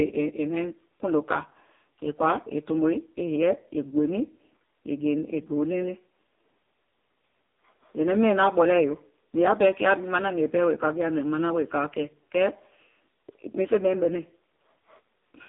è naiŋ kùùnò kàa, è kɔ̀à è tòmòìŋ e heyɛɛ̀ è gùò niìŋ è gèìŋ è gòo nɛɛnɛŋ, è naim mɛ̀iŋ naàŋ ɓɔlɛ̀ɛ̀yò, mìŋ yaà ɓɛɛ kià miŋ manȧŋ wèè ka kià nɔ̀ŋ mìŋ manaŋ wèè kaa kɛɛ̀, kɛɛ mìŋ fè ɓɛìŋ